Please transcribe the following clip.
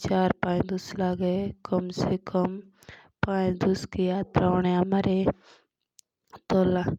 सो पांच दश की यात्रा होनी